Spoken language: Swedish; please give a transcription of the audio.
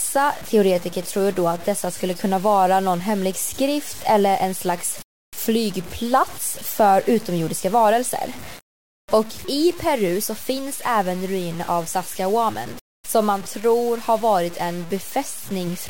vissa teoretiker tror då att dessa skulle kunna vara någon hemlig skrift eller en slags flygplats för utomjordiska varelser. Och i Peru så finns även ruiner av Saskatchewan som man tror har varit en befästning